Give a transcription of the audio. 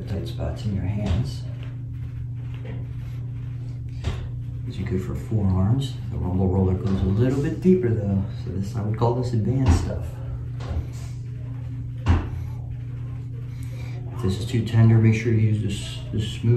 have tight spots in your hands. These are good for forearms. The rumble roller goes a little bit deeper though, so this I would call this advanced stuff. If this is too tender, make sure you use this, this